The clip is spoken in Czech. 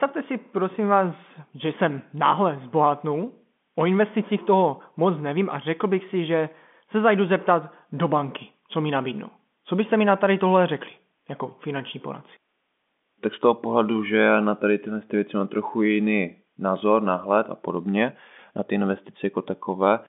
představte si prosím vás, že jsem náhle zbohatnul, o investicích toho moc nevím a řekl bych si, že se zajdu zeptat do banky, co mi nabídnou. Co byste mi na tady tohle řekli, jako finanční poradci? Tak z toho pohledu, že na tady tyhle věci mám trochu jiný názor, náhled a podobně, na ty investice jako takové,